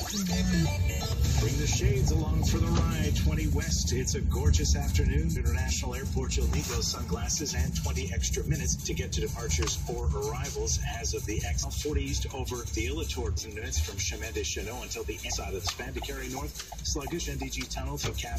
Bring the shades along for the ride. 20 West, it's a gorgeous afternoon, International Airport, you'll need those sunglasses and 20 extra minutes to get to departures or arrivals as of the exit 40 East over the Île-aux-Tourtes dozen minutes from Chemin de Chenot until the side of the span to carry north. Sluggish NDG tunnel St.